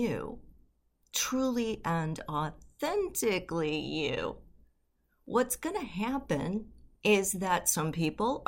you, truly and authentically you, what's going to happen is that some people